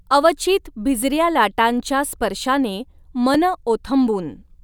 अवचीत भिजऱ्या लाटांच्या स्पर्शाने मन ओथंबुन